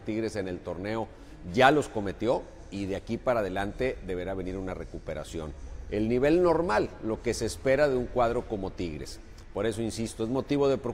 Tigres en el torneo ya los cometió y de aquí para adelante deberá venir una recuperación. El nivel normal, lo que se espera de un cuadro como Tigres. Por eso insisto, es motivo de